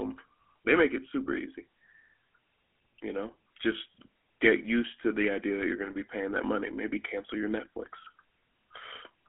them. They make it super easy. You know, just get used to the idea that you're going to be paying that money. Maybe cancel your Netflix.